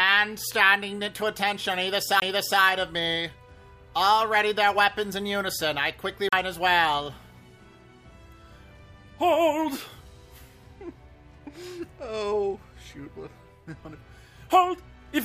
man standing to attention on either side of me. All ready their weapons in unison. I quickly mine as well. Hold! oh, shoot. Hold! If